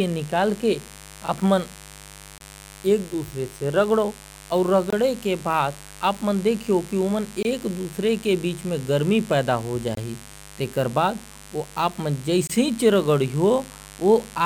उमा रगड़ो और रगड़े के बाद एक दुसर में गर्मी पैदा होयल तो माचिस